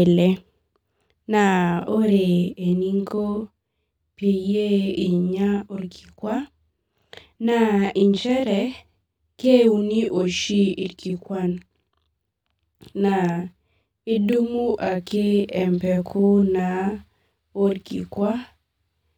ele olna ore eninko peyie inya orkikua na nchere keiuni Oshi irkikuan na idumibake empeku orkikua